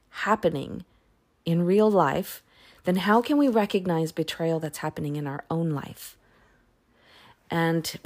happening in real life, then how can we recognize betrayal that's happening in our own life? And